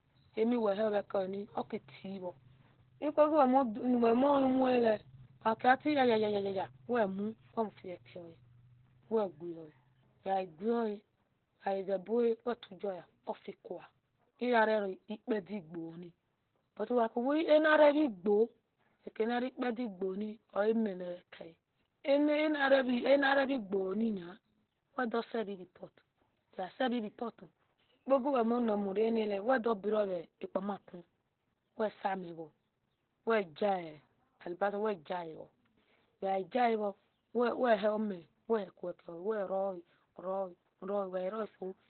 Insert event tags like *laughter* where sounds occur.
ameuhiekue oketivo *hesitation* ipagi niwama umio okiata ye yeye yeye wemufika lroaepadigoni but ekiwa enarevaeo anayepadigenoamile veka anoyevegeni wedasevegi put eseveyi put pagi nuwemune wedobrei-epamaku wesemiro wejia alibase wejiehi wehu in wehuaeowakua weroe roe roe weirofiehven